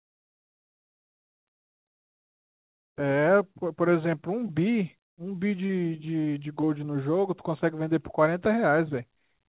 É, por, por exemplo, um bi, um bi de, de, de Gold no jogo, tu consegue vender por 40 reais, velho.